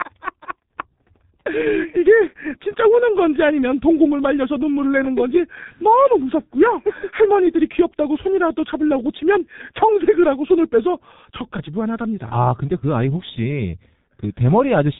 이게 진짜 우는 건지 아니면 동공을 말려서 눈물을 내는 건지 너무 무섭고요. 할머니들이 귀엽다고 손이라도 잡으려고 치면 정색을 하고 손을 빼서 저까지 무안하답니다아 근데 그 아이 혹시 그 대머리 아저씨들